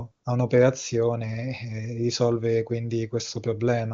a un'operazione e eh, risolvere quindi questo problema.